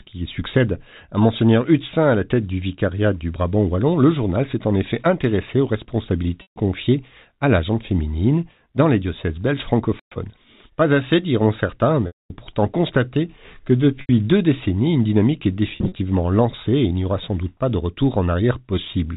qui succède à Monseigneur Utsin à la tête du vicariat du Brabant Wallon. Le journal s'est en effet intéressé aux responsabilités confiées à la féminine dans les diocèses belges francophones. Pas assez, diront certains, mais pourtant constater que depuis deux décennies, une dynamique est définitivement lancée et il n'y aura sans doute pas de retour en arrière possible.